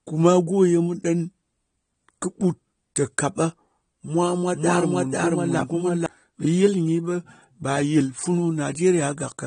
Kuma go ye mu ɗen kɨɓut te, ka ɓe mwa mwa ɗar mùn, ko mwa lap mun. Yɨl nyi, ɓe ba yɨl funu najeriya gàk ka.